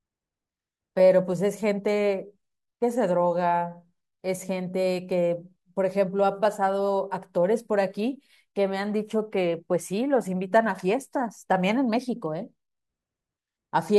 pero pues es gente que se droga, es gente que, por ejemplo, han pasado actores por aquí que me han dicho que, pues sí, los invitan a fiestas, también en México, ¿eh? a